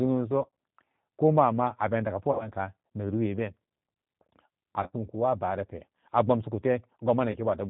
nekrinoniso ko ma'ama abeni dakka pugannanka nekriweben atunku waa baara pe a bomsi kute goma nekebu ate